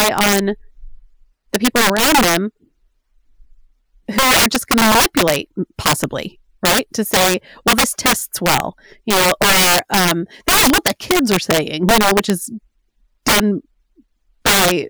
on the people around them who are just going to manipulate, possibly, right? To say, well, this tests well, you know, or um, this is what the kids are saying, you know, which is done by,